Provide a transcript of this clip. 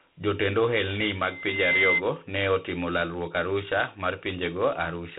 Jotend ohelni mag pinje ariyogo ne otimo lalruok Arusha mar pinjego Arusha,